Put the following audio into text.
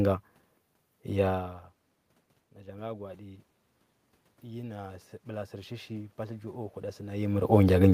ng ana cha a gwa at inti na bəla sərshishi patlə nja o huda səna nyi mər o gya kə g yada